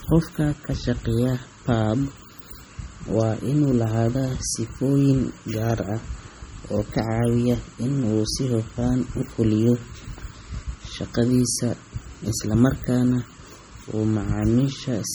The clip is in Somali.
Qofka ka shaqeynaya pub waa inuu lahaadaa sifooyin gaar ah oo ka caawiya inuu si hufan u fuliyo shaqadiisa isla markaana uu macaamiisha